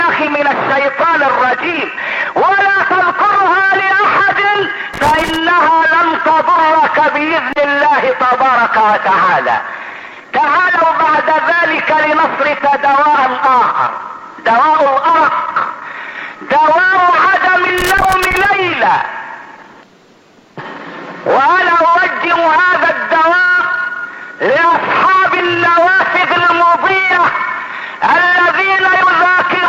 الشيطان الرجيم ولا تذكرها لأحد فإنها لن تضرك بإذن الله تبارك وتعالى تعالوا بعد ذلك لنصرف دواء آخر دواء الأرق دواء عدم النوم ليلة وأنا